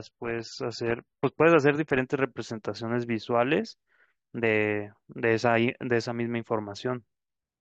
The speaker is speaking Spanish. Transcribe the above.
puedes hacer, pues puedes hacer diferentes representaciones visuales de, de esa, i- de esa misma información.